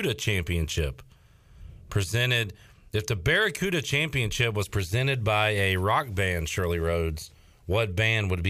Championship, presented. If the Barracuda Championship was presented by a rock band, Shirley Rhodes, what band would be